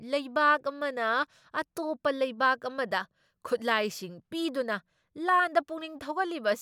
ꯂꯩꯕꯥꯛ ꯑꯃꯅ ꯑꯇꯣꯞꯄ ꯂꯩꯕꯥꯛ ꯑꯃꯗ ꯈꯨꯠꯂꯥꯏꯁꯤꯡ ꯄꯤꯗꯨꯅ ꯂꯥꯟꯗ ꯄꯨꯛꯅꯤꯡ ꯊꯧꯒꯠꯂꯤꯕ